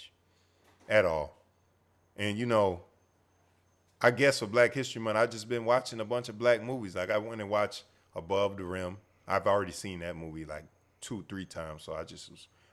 at all. And you know, I guess for Black History Month, I've just been watching a bunch of black movies. Like I went and watched Above the Rim. I've already seen that movie like two, three times, so I just was